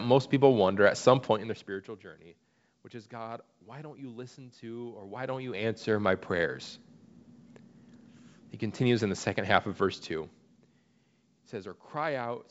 most people wonder at some point in their spiritual journey which is God, why don't you listen to or why don't you answer my prayers? He continues in the second half of verse 2. He says, Or cry out